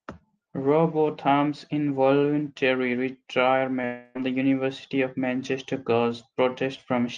Rowbotham's involuntary retirement the University of Manchester caused protest from